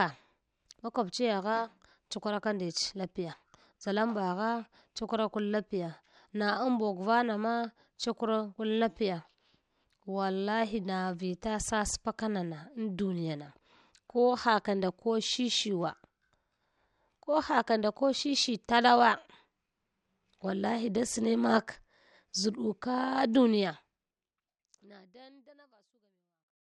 makwaɓchiyagha chuhraka ndech lapia, ʒalamba gha chuhura kun lapiya na na ambog nanama chuhra kum lapiya wallahi na vita saspaka nana an duniyana ko hakanda ko shishiwa ko haka nda ko shishi talawa wallahi da sne make ʒduka duniya na dandana va suga mew mak